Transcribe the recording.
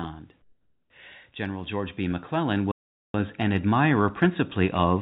Menand. General George B. McClellan was an admirer principally of